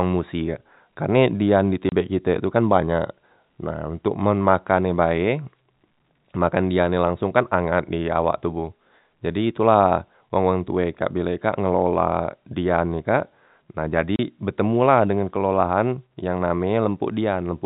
wang musi kak, karne dian di tibek kitek tu kan banyak, nah ntok men makan e bae makan diannyo langsong kan angat di awak toboh, jadi tu la wong- wong tue kak bile kak ngelola dian e kak, nah jadi betemu la dengan kelolaan yang name e lempok dian, lempok